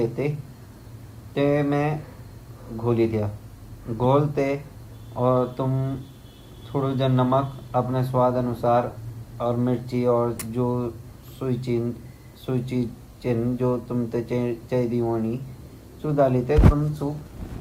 मारिते अर हम कटोरी मा सर्वे कर